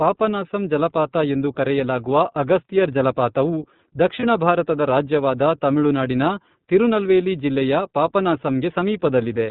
ಪಾಪನಾಸಂ ಜಲಪಾತ ಎಂದೂ ಕರೆಯಲಾಗುವ ಅಗಸ್ತಿಯರ್ ಜಲಪಾತವು, ದಕ್ಷಿಣ ಭಾರತದ ರಾಜ್ಯವಾದ ತಮಿಳುನಾಡಿನ ತಿರುನಲ್ವೇಲಿ ಜಿಲ್ಲೆಯ ಪಾಪನಾಸಂಗೆ ಸಮೀಪದಲ್ಲಿದೆ.